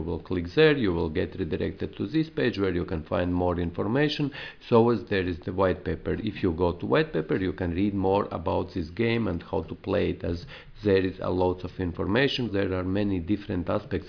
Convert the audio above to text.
will click there, you will get redirected to this page where you can find more information. So as there is the white paper. If you go to white paper, you can read more about this game and how to play it as there is a lot of information. There are many different aspects